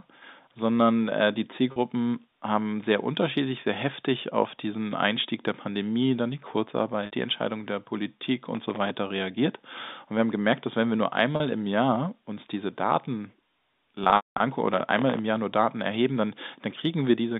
sondern äh, die Zielgruppen haben sehr unterschiedlich, sehr heftig auf diesen Einstieg der Pandemie, dann die Kurzarbeit, die Entscheidung der Politik und so weiter reagiert. Und wir haben gemerkt, dass wenn wir nur einmal im Jahr uns diese Datenlage angucken oder einmal im Jahr nur Daten erheben, dann, dann kriegen wir diese